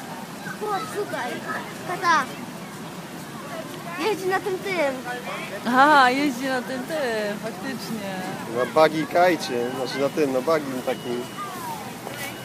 Zobacz, słuchaj. Tata. Jeździ na tym tym. Aha, jeździ na tym tym, faktycznie. Na bagi kajcie, znaczy na tym, na bagi taki.